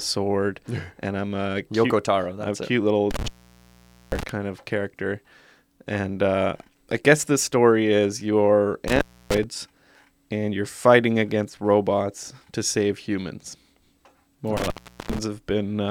sword, and I'm a cute, Yoko Taro. That's a it. cute little kind of character. And uh, I guess the story is you're androids, and you're fighting against robots to save humans. More have been